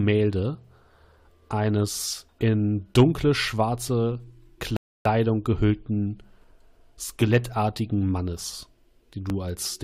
Gemälde eines in dunkle schwarze Kleidung gehüllten skelettartigen Mannes, die du als